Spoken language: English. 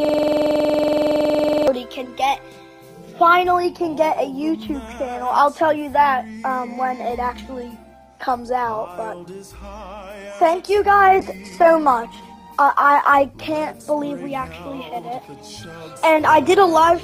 here, Brody, can get finally can get a YouTube channel. I'll tell you that um, when it actually comes out. But thank you guys so much. Uh, I I can't believe we actually hit it. And I did a live